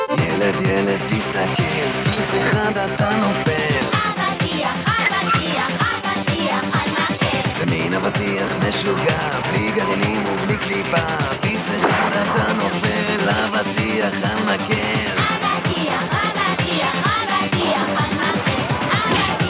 ילד, ילד, תסתכל, כיס אחד אתה נופל. אבטיח, אבטיח, אבטיח על מקל. זה מין אבטיח משוגע, בלי גרעינים ובלי קליפה. כיס אחד אתה נופל, אבטיח על מקל. אבטיח, אבטיח, אבטיח על מקל.